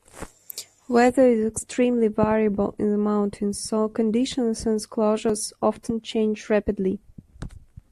Weather is extremely variable in the mountains, so conditions and closures often change rapidly.